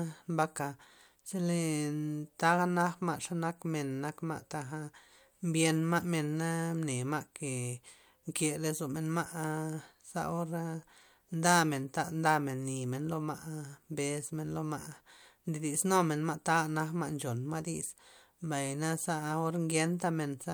mbaka' chele taga nak ma' xaga men nak ma' taja mbyen ma' men na' ne ma' nke lozo men ma', za or ndamen ta ndamen nimen lo ma' mbes lo ma' ndo dis numen ma' taga nak ma' nchon ma' dis, mbay naza or genta menza